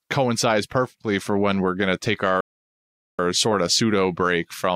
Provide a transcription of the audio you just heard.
coincides perfectly for when we're going to take our sort of pseudo break